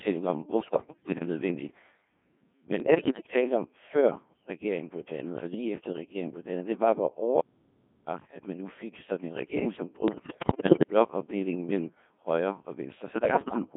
om, hvorfor den er nødvendig. Men alt det, vi talte om før regeringen blev dannet, og lige efter regeringen blev dannet, det var, hvor overraskende var, at man nu fik sådan en regering, som brød med blokopdelingen mellem højre og venstre. Så der er sådan nogle